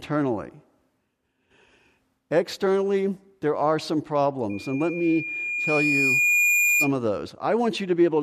internally. Externally, there are some problems, and let me tell you some of those. I want you to be able